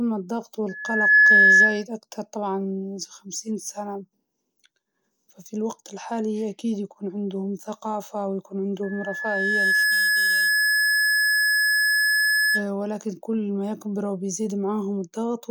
بسيطة زي اللعب برا والتواصل مع أصحابهم، اليوم رغم التطور تكنولوجيا ممكن إن الأطفال يحسوا بضغط أكبر بسبب وسائل التواصل